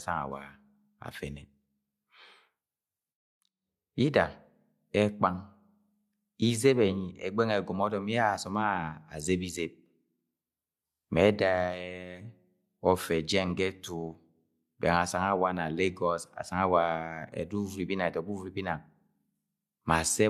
asang awa afẹnẹ. Yida ẹkpang izeb ẹnyinyi, egbẹn nwẹ ẹgọmọ ọdọm yẹ asọm azẹbe izeb mẹ ẹda ofe jeng ga ẹtu bẹng asang ạwa ẹdudu uvɨvɨri binang, ẹtọgbọ uvɨvɨri binang ma asse